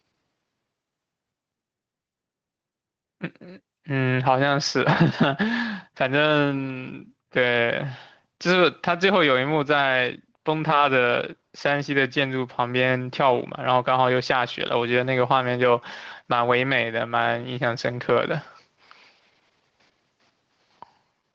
嗯，好像是，反正对，就是他最后有一幕在崩塌的山西的建筑旁边跳舞嘛，然后刚好又下雪了，我觉得那个画面就蛮唯美的，蛮印象深刻的。